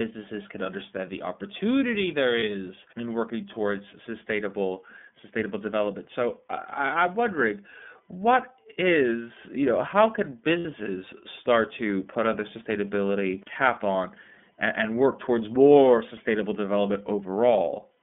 businesses can understand the opportunity there is in working towards sustainable sustainable development. So I, I'm wondering what is you know how can businesses start to put other sustainability cap on and, and work towards more sustainable development overall